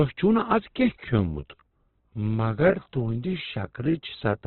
تۄہہ چھٗوٕ نہٕ از کینٛہہ كھیومٗت مگر تہنٛد شکرٕچ سطح